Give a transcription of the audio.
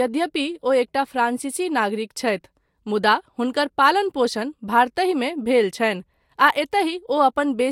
यद्यपि ओ एकटा फ्रांसीसी नागरिक छथि मुदा हुनकर पालन पोषण भारतहि मे भेल छनि आ एतहि ओ अपन